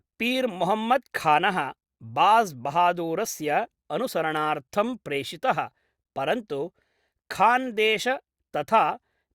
पीर् मुहम्मद् खानः, बाज़् बहादूरस्य अनुसरणार्थं प्रेषितः, परन्तु खान्देश् तथा